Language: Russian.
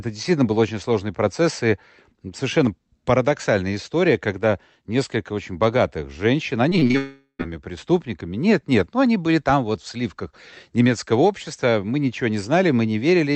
это действительно был очень сложный процесс, и совершенно парадоксальная история, когда несколько очень богатых женщин, они не военными преступниками, нет, нет, но они были там вот в сливках немецкого общества, мы ничего не знали, мы не верили